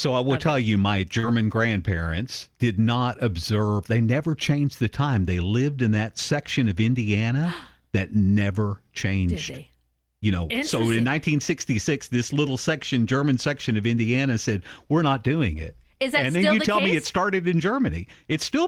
So I will okay. tell you, my German grandparents did not observe, they never changed the time. They lived in that section of Indiana that never changed. You know, so in 1966, this little section, German section of Indiana said, We're not doing it. Is that and then you the tell case? me it started in Germany. It's still